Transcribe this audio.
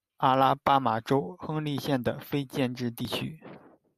阿拉巴马州亨利县的非建制地区。